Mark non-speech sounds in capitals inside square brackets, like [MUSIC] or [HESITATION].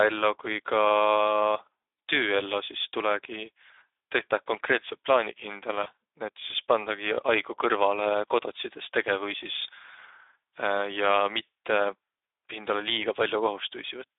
eräello ku ka tüüello sis tulegi tetäq konkreetseq plaaniq hindäle. Näütüses pandagi aigo kõrvalõ kodotsidõs tegevüisis, [HESITATION] ja mitte hindäle liiga pall'o kohustuisi